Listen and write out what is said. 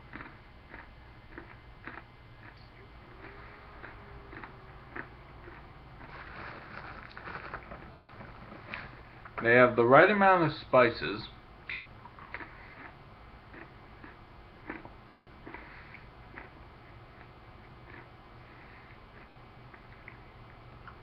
They have the right amount of spices.